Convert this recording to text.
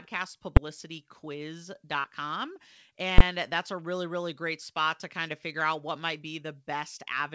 podcastpublicityquiz.com. And that's a really, really great spot to kind of figure out what might be the best